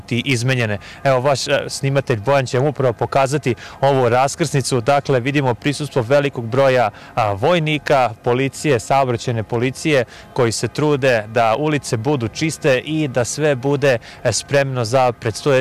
biti izmenjene. Evo, vaš e, snimatelj Bojan će vam upravo pokazati ovu raskrsnicu. Dakle, vidimo prisustvo velikog broja vojnika, policije, saobraćene policije koji se trude da ulice budu čiste i da sve bude e, spremno za predstojeću